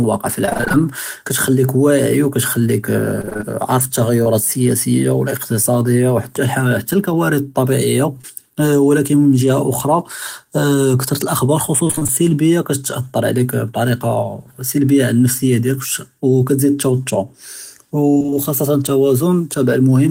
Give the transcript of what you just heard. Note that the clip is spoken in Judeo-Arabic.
וַاقֵע פַלְעָאלַם כּתְחַלִּיך וַאְעִי וּכּתְחַלִּיך אה עַארֵף תַּגְ'רִיַּאת סִיַאסִיַּה וּלְאֶקְתִצַּאדִיַּה וּחַתّى חַ חַתّى לְקוָארִית לַטְבִּיעִיַּה אה וְלָקִין מִן גַ'אנֵב אַחַר אה כַּתְרַת לְאַחְבַּאר כּוּחוּصַּאן אֶסְסְלְבִיַּה כּתְאַתֵּר עָלַיִך בִּطְרִיקַה סְלְבִיַּה עַלַא נַפְסִיַּת דִיַאלֶך וְש וְכּתְזִיד תַּתַוּר וְחַסָּא תַּוַאזוּן תַּאבְּע מֻהִימּ